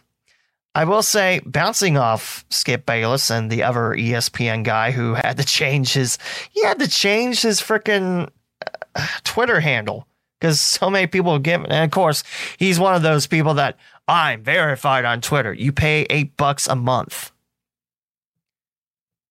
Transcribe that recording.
I will say, bouncing off Skip Bayless and the other ESPN guy who had to change his, he had to change his freaking uh, Twitter handle because so many people give. And of course, he's one of those people that I'm verified on Twitter. You pay eight bucks a month.